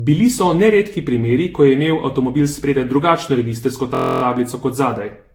Bili so neredki primeri, ko je imel avtomobil spredaj drugačno registrsko tablico kot zadaj.